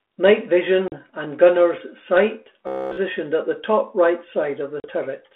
Night vision and gunner's sight are positioned on the top-right side of the turret.